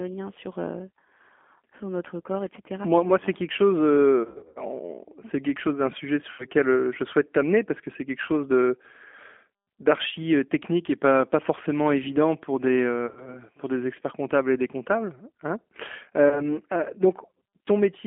lien sur sur notre corps, etc. Moi, moi c'est quelque chose. alors, c'est quelque chose d'un sujet sur lequel je souhaite t'amener parce que c'est quelque chose de d'archi technique et pas, pas forcément évident pour des, pour des experts comptables et des comptables. Hein donc, ton métier,